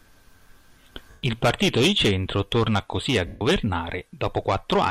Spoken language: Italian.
Il Partito di Centro torna così a governare dopo quattro